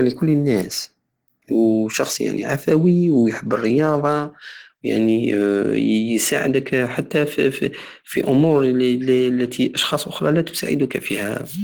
لكل الناس وشخص عفوي ويحب الرياضة يعني يساعدك حتى فف- في امور الي الي- التي اشخاص اخرى لاتساعدك فيها